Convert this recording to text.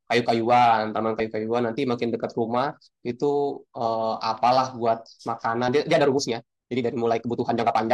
kayu-kayuan, taman kayu-kayuan, nanti makin dekat rumah itu eh, apalah buat makanan. Dia, dia ada rumusnya. Jadi dari mulai kebutuhan jangka panjang,